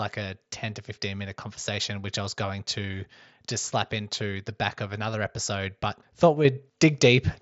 like a 10 to 15 minute conversation, which I was going to just slap into the back of another episode, but thought we'd dig deep,